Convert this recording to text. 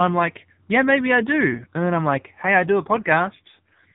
I'm like, yeah, maybe I do. And then I'm like, hey, I do a podcast.